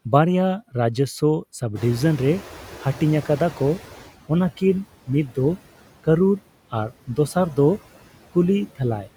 ᱵᱟᱨᱭᱟ ᱨᱟᱡᱚᱥᱭᱚ ᱥᱚᱵᱽᱼᱰᱤᱵᱷᱤᱡᱚᱱ ᱨᱮ ᱦᱟᱹᱴᱤᱧ ᱟᱠᱟᱫᱟᱠᱚ ᱚᱱᱟᱠᱤᱱ ᱢᱤᱫᱫᱚ ᱠᱚᱨᱩᱨ ᱟᱨ ᱫᱚᱥᱟᱨᱟᱜ ᱫᱚ ᱠᱩᱞᱤᱛᱷᱟᱞᱟᱭ